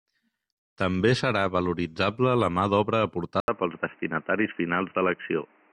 També serà valoritzable la mà d'obra aportada pels destinataris finals de l'acció.